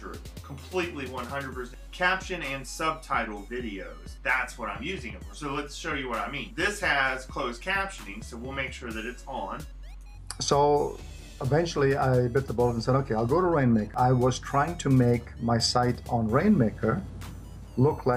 true. Completely 100%. Caption and subtitle videos, that's what I'm using it for. So let's show you what I mean. This has closed captioning, so we'll make sure that it's on. So eventually I bit the bullet and said, okay, I'll go to Rainmaker. I was trying to make my site on Rainmaker look like